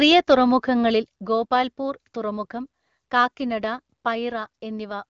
തുറമുഖങ്ങളിൽ ഗോപാൽപൂർ തുറമുഖം, കാക്കിനഡ, പൈറ എന്നിവ